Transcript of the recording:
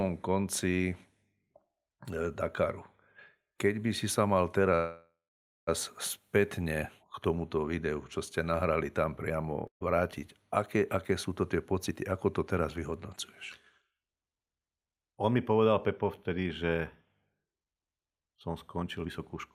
konci e, Dakaru. Keď by si sa mal teraz spätne k tomuto videu, čo ste nahrali tam priamo vrátiť, aké, aké sú to tie pocity, ako to teraz vyhodnocuješ? On mi povedal Pepo vtedy, že som skončil vysokú